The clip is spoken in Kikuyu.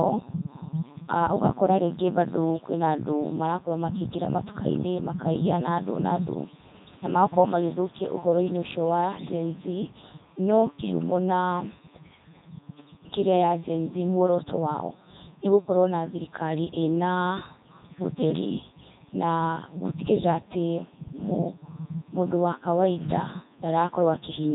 ũgakora rĩngĩ bado kwĩna andũ marakorwo makĩingira matuka-inĩ makaiya na ndũ na ndũ, na magakorwo magĩthũkia ũhoro-inĩ ũcio wa Gen-Z. No kĩhumo na kĩrĩa ya Gen-Z muoroto wao nĩ gũkorwo na thirikari ĩna ũtheri na gũtigĩrĩra atĩ mũndũ wa kawaida ndarakorwo